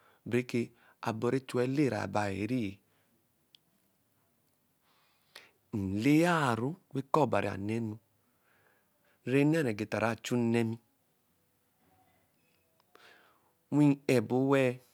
bɛrɛkɛ aboru echu-e elera bai ri-e. Nlea-ru, w kaa obari ana-enu ri nnara egeta naa chu nemi. Wẹ n-a-ebo ewe-e